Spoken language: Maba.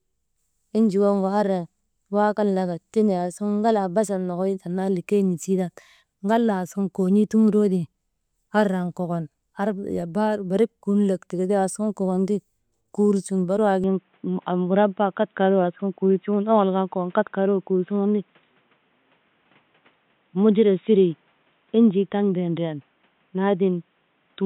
enjii waŋgu andriyan waakan laka, tiŋ aasuŋ basal nokoy annaa likey nisii tan ŋalaa sun kon̰ii tuŋuroo tiŋ «hesitation» barik kullak tikati aasuŋun kokon ti kuur sun barik waagin aasuŋun murabak katkaaro kuur sun kokon kat kaaro kuur suŋun ti, mujura sirii enjii taŋtee ndriyan, laatiŋ